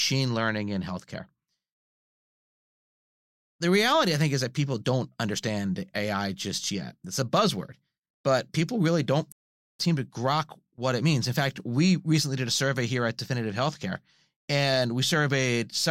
machine learning in healthcare. The reality, I think, is that people don't understand AI just yet. It's a buzzword, but people really don't seem to grok what it means. In fact, we recently did a survey here at Definitive Healthcare, and we surveyed several